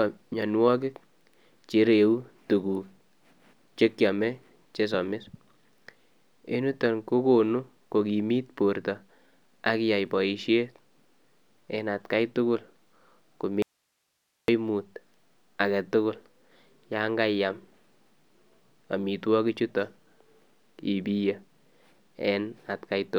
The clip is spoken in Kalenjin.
mianwagik che ireyuu tuguuk che kyame che samis en yutoon ko konuu ko kimiit borto akiyai boisiet en at gai tugul kometinyei kaimuut age tugul yaan kaiyaam amitwagiik chutoon ibiyee en at gai